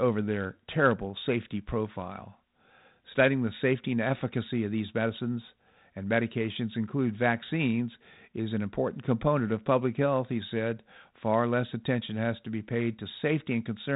over their terrible safety profile. Studying the safety and efficacy of these medicines and medications include vaccines, is an important component of public health, he said. Far less attention has to be paid to safety and concerns